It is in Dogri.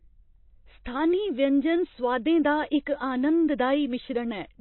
स्थानी व्यंजन सोआदें दा इक आनंददाई मिश्रण ऐ